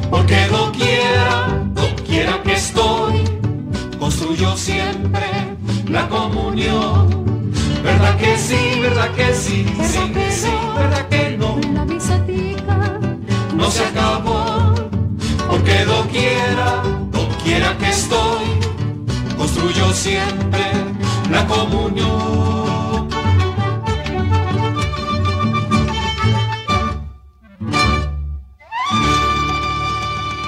porque no quiera, no quiera que estoy, construyo siempre la comunión que sí, verdad que sí, sí, sí, verdad que no. La tica no se acabó, porque doquiera, doquiera que estoy, construyo siempre la comunión.